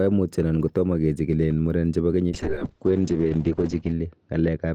Koimutionion kotam kechikili en muren chebo kenyisiekab kwen chebendi kochikili ng'alekab